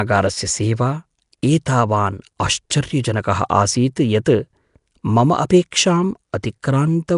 सेवा एतावान् आश्चर्यजनकः आसीत् यत् मम अपेक्षाम् अतिक्रान्तवती!